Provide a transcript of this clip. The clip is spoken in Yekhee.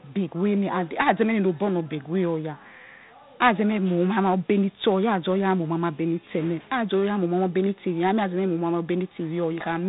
obe̠ weh meh kha zor oya ni nu kpero obe̠ weh meh and kua zeme ni̠ ni̠ obor̠ nor obe weh oya kha zeme ma̠ma̠o oma mo obe̠ nitse oya̠ kha zor̠ oya̠ ma̠ oma mobe nitse ivia meh and khaze meh ma obe̠ nitse ivioya meh kha ze̠me̠ ma moi oma-mebe nitsi ivia oya ikha